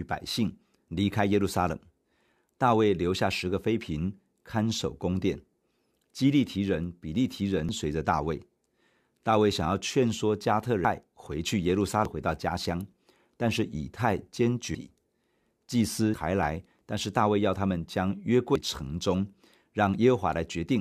百姓离开耶路撒冷。大卫留下十个妃嫔看守宫殿。基利提人、比利提人随着大卫。大卫想要劝说加特人太回去耶路撒回到家乡，但是以太坚决底。祭司抬来。但是大卫要他们将约柜城中，让耶和华来决定